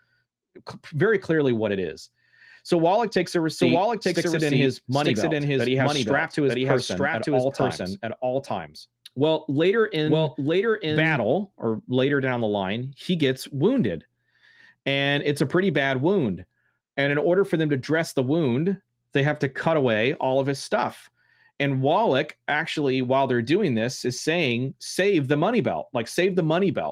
very clearly what it is. So Wallach takes a receipt, sticks it in his money belt that he has strapped to his person at all times. Well, later in battle or later down the line, he gets wounded and it's a pretty bad wound. And in order for them to dress the wound, they have to cut away all of his stuff. And Wallach actually, while they're doing this, is saying, save the money belt, like save the money belt,